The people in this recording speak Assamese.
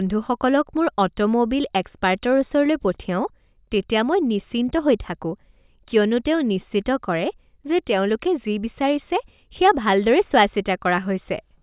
বন্ধুসকলক মোৰ অটোম'বিল এক্সপাৰ্টৰ ওচৰলৈ পঠিয়াও তেতিয়া মই নিশ্চিন্ত হৈ থাকো কিয়নো তেওঁ নিশ্চিত কৰে যে তেওঁলোকে যি বিচাৰিছে সেয়া ভালদৰে চোৱা চিতা কৰা হৈছে।